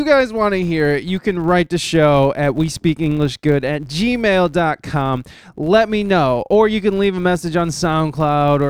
guys want to hear it you can write the show at we speak english good at gmail.com let me know or you can leave a message on soundcloud